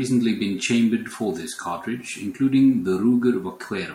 recently been chambered for this cartridge, including the Ruger Vaquero.